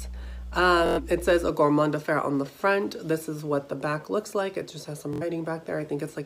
Um, it says a gourmand affair on the front. This is what the back looks like. It just has some writing back there. I think it's like